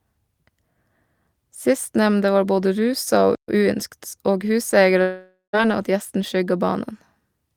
Sistnemnde var både rusa og uynskt, og huseigaren gjerne at gjesten skygga banen.